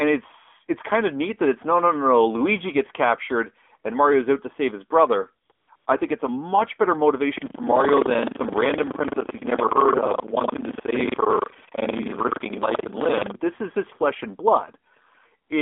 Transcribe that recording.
and it's it's kind of neat that it's no no no no Luigi gets captured and Mario's out to save his brother. I think it's a much better motivation for Mario than some random princess he's never heard of wants him to save her and he's risking life and limb. This is his flesh and blood.